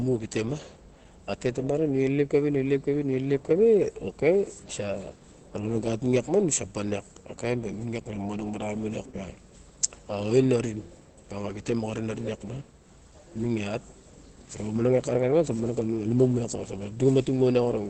mu a vite ma a tet tomare di banban mu a vite ma. A tet tomare nu elelep kave nu elelep kave nu elelep kave okay nu sa ron ogat nung yiak nu sa ban yiak. Okay inung nu sa monong maran mon yiak miang. A oin orin miang a vita inung iat.